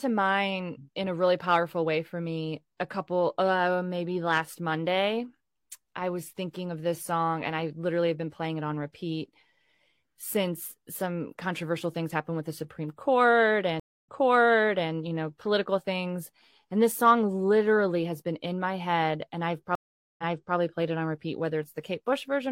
to mind in a really powerful way for me a couple uh, maybe last Monday. I was thinking of this song and I literally have been playing it on repeat since some controversial things happened with the Supreme Court and you know political things and this song literally has been in my head and I've probably played it on repeat whether it's the Kate Bush version